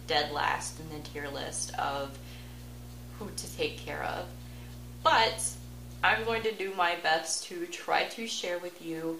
dead last in the tier list of who to take care of. But I'm going to do my best to try to share with you